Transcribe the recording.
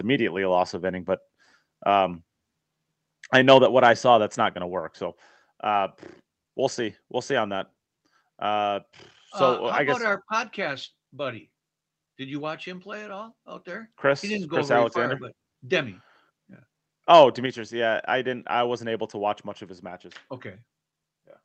immediately a loss of inning. But um, I know that what I saw that's not going to work. So uh, we'll see. We'll see on that. Uh, so uh, I guess our podcast buddy. Did you watch him play at all out there? Chris, he didn't go Chris very Alexander. far, but Demi. Oh, Demetrius. Yeah, I didn't. I wasn't able to watch much of his matches. Okay. Yeah,